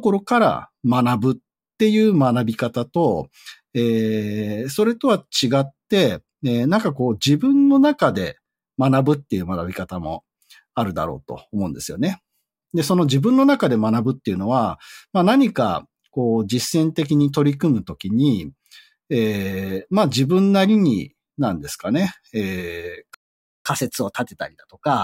ころから学ぶっていう学び方と、えー、それとは違って、えー、なんかこう自分の中で学ぶっていう学び方もあるだろうと思うんですよね。で、その自分の中で学ぶっていうのは、まあ何かこう実践的に取り組むときに、えー、まあ自分なりに何ですかね、えー、仮説を立てたりだとか、